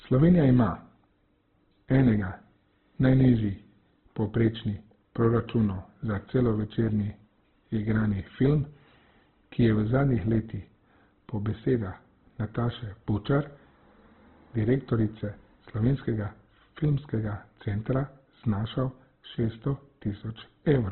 Slovenija ima enega najnižjih povprečnih proračunov za celovečerni igrani film, ki je v zadnjih letih po besedah Nataše Bučar, direktorice Slovenskega filmskega centra, znašal šeststo tisoč evrov.